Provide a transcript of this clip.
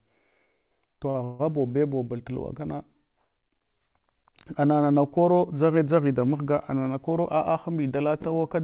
To agha bobe bobul tuhuwa kana ana nana kon dʒaghe dʒaghi da muhga ana na koro a’a hanbi dala tatau